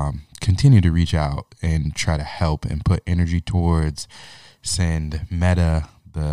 continue to reach out and try to help and put energy towards send metta